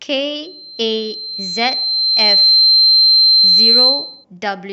K A Z F zero W